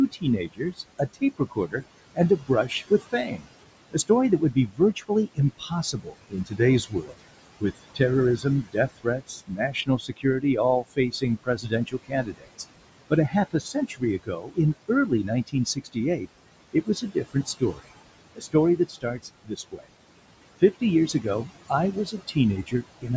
teenagers, a tape recorder, and a brush with fame. A story that would be virtually impossible in today's world, with terrorism, death threats, national security all facing presidential candidates. But a half a century ago, in early 1968, it was a different story, a story that starts this way. Fifty years ago, I was a teenager in